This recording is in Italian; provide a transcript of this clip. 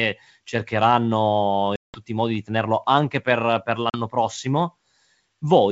che cercheranno tutti i modi di tenerlo anche per, per l'anno prossimo voi